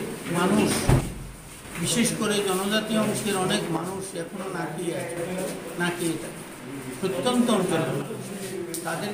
মানুষ বিশেষ করে জনজাতি অংশের অনেক মানুষ এখনও নাকি আছে নাকি থাকে প্রত্যন্ত অঞ্চলের মানুষ তাদেরকে